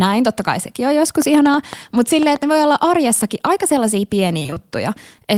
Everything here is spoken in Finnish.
näin. Totta kai sekin on joskus ihanaa, mutta silleen, että ne voi olla arjessakin aika sellaisia pieniä juttuja. Että